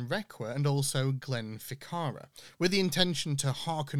Requa and also Glenn Ficarra, with the intention to harken